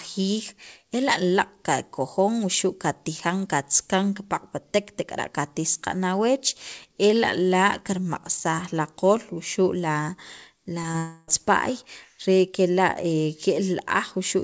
ajiij ela' laq' ka kojon wuxu' katijan katzakan kipapatek tek'ara' katij saqan awech ela' la kirmaqsaj la q'ool wuxu' la patzpay re kela kel aj wuxu'